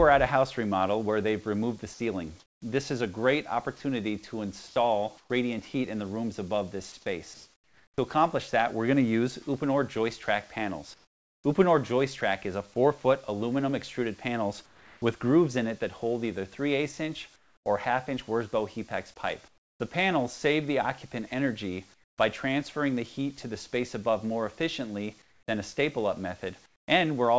we're at a house remodel where they've removed the ceiling. This is a great opportunity to install radiant heat in the rooms above this space. To accomplish that, we're going to use Uponor Joist Trak panels. Uponor Joist Trak is a 4-foot aluminum extruded panels with grooves in it that hold either 3 8 inch or half inch Wirsbo hePEX pipe. The panels save the occupant energy by transferring the heat to the space above more efficiently than a staple up method, and we're